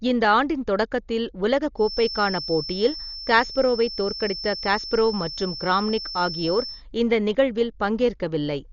இந்த ஆண்டின் தொடக்கத்தில் உலக கோப்பைக்கான போட்டியில் காஸ்பரோவை தோற்கடித்த காஸ்பரோவ் மற்றும் கிராம்னிக் ஆகியோர் இந்த நிகழ்வில் பங்கேற்கவில்லை.